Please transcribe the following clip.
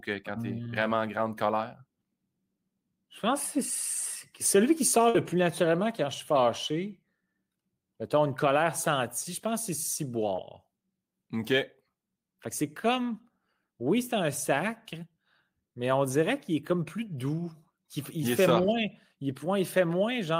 que quand tu es hmm. vraiment en grande colère. Je pense que c'est celui qui sort le plus naturellement quand je suis fâché. Mettons une colère sentie. Je pense que c'est ciboire. OK. Fait c'est comme. Oui, c'est un sacre, mais on dirait qu'il est comme plus doux. il, fait moins, il, fait moins.